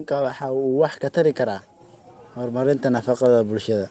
waxa uu wax ka tari karaa horumarinta nafaqada bulshada.